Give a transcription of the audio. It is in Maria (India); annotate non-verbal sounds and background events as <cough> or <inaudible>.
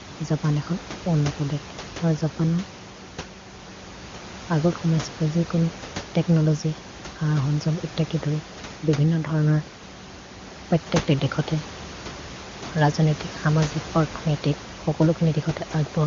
जपन् एखन् उन्नोतो देक्। हर् जपन् <hesitation> अगुर् हुमेस्पे जे इकोनु तेक्नोलोजि हर् होन्जम् इप्ते कितरि बिबिन धर्नर् पेक्तेक्ते देखते। रजोनेतिक्, हमजिक्, अर्थोनेतिक्, होकोलु किने देखते अद्प